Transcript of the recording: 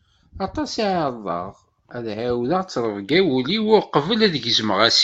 Aṭas i ɛerḍeɣ ad ɛiwdeɣ ttrebga i wul-iw uqbel ad gezmeɣ